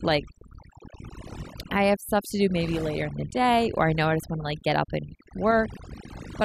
Like, I have stuff to do maybe later in the day, or I know I just want to like get up and work, but